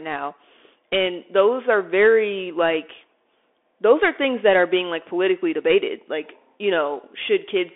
now. And those are very like those are things that are being like politically debated like you know should kids